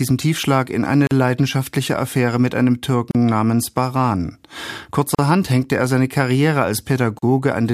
diesem Tiefschlag in eine leidenschaftliche Affäre mit einem Türken namens Baran. Kurzerhand hängte er seine Karriere als Pädagoge an